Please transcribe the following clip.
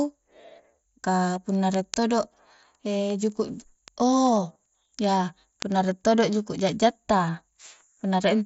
ka punna rie todo juku' oo ya punna rie todo juku' ja'ja ta punna rie